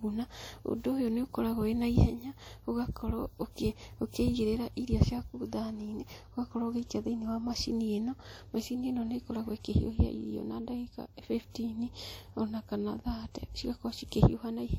kũguna, ũndũ ũyũ nĩ ũkoragwo wĩ na ihenya, ũgakorwo ũkĩ ũkĩigĩrĩra irio ciaku thani-inĩ, ũgakorwo ũgĩikia thĩiniĩ wa macini ĩno, macini ĩno nĩ ĩkoragwo ĩkĩhiũhia irio na ndagĩka fifteen ona kana thirty, cigakorwo cikĩhiũha haihenya,